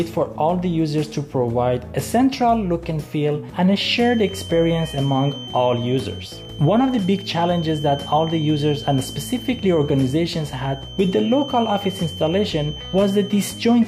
for all the users to provide a central look and feel and a shared experience among all users. One of the big challenges that all the users and specifically organizations had with the local office installation was the disjointed